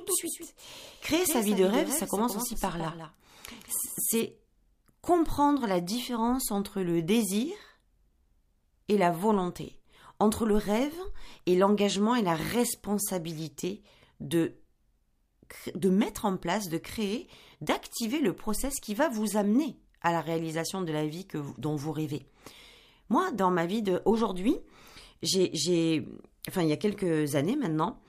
tout de suite. Créer sa vie de rêve, ça commence aussi par là. C'est comprendre la différence entre le désir et la volonté, entre le rêve et l'engagement et la responsabilité de, de mettre en place, de créer, d'activer le process qui va vous amener à la réalisation de la vie que dont vous rêvez. Moi, dans ma vie d'aujourd'hui, j'ai enfin il y a quelques années maintenant,